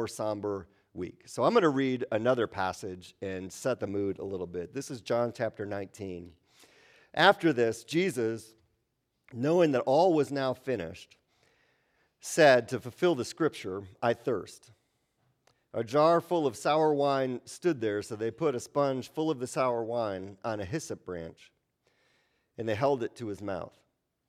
somber week. So I'm going to read another passage and set the mood a little bit. This is John chapter 19. After this, Jesus, knowing that all was now finished, said to fulfill the scripture, I thirst. A jar full of sour wine stood there, so they put a sponge full of the sour wine on a hyssop branch, and they held it to his mouth.